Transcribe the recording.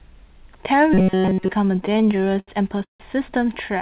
terrorism has become a dangerous and persistent